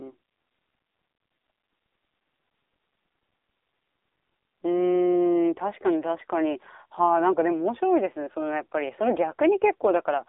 うーん、確かに確かに。はあ、なんかでも面白いですね。そのやっぱり、その逆に結構だから、